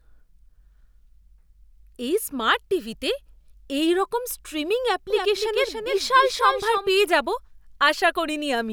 এই স্মার্ট টিভিতে এইরকম স্ট্রিমিং অ্যাপ্লিকেশনের বিশাল সম্ভার পেয়ে যাব আশা করিনি আমি!